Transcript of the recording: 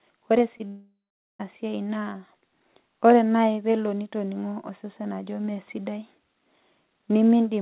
Ore esidano enasiai naa, ore nai pelo nitoning'o osesen ajo meesidae, nimiidim